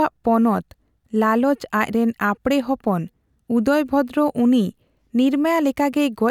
ᱟᱜ ᱯᱚᱱᱚᱛ ᱞᱟᱞᱚᱪ ᱟᱡᱨᱮᱱ ᱟᱯᱲᱮ ᱦᱚᱯᱚᱱ ᱩᱫᱚᱭᱵᱷᱚᱫᱨᱚ ᱩᱱᱤᱭ ᱱᱤᱨᱢᱟᱭᱟ ᱞᱮᱠᱟᱜᱮᱭ ᱜᱚᱡ